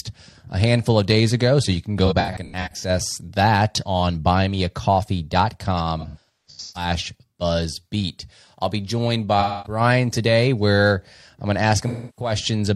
a handful of days ago, so you can go back and access that on buymeacoffee.com slash buzzbeat. I'll be joined by Brian today, where I'm going to ask questions